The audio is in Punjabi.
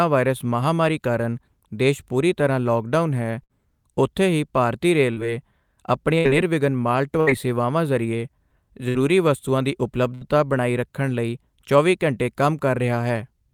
ਵਾਇਰਸ ਮਹਾਮਾਰੀ ਕਾਰਨ ਦੇਸ਼ ਪੂਰੀ ਤਰ੍ਹਾਂ ਲੌਕਡਾਊਨ ਹੈ, ਉੱਥੇ ਹੀ ਭਾਰਤੀ ਰੇਲਵੇ ਆਪਣੀਆਂ ਨਿਰਵਿਘਨ ਮਾਲ ਢੁਆਈ ਸੇਵਾਵਾਂ ਜ਼ਰੀਏ ਜ਼ਰੂਰੀ ਵਸਤਾਂ ਦੀ ਉਪਲੱਬਧਤਾ ਬਣਾਈ ਰੱਖਣ ਲਈ ਚੌਵੀ ਘੰਟੇ ਕੰਮ ਕਰ ਰਿਹਾ ਹੈ।